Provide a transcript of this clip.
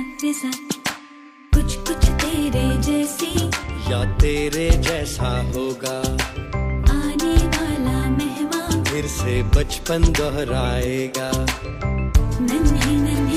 निसा या तेरे जैसा होगा आने वाला मेहमान फिर से बचपन दोहराएगा नन्हे नन्हे